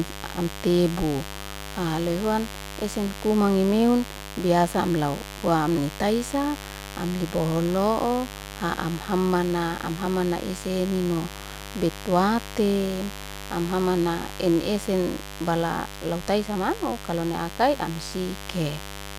amtebu. Loyhuan esen kumang emeung biasa am lau am nitaisa am liboholo o, ha am hamana. Am hamana ese eninno bitwat tem, am hanama en esen bala lautaisamano kalo nia akai am sike.